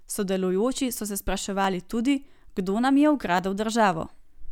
Sodelujoči so se spraševali tudi, kdo nam je ukradel državo.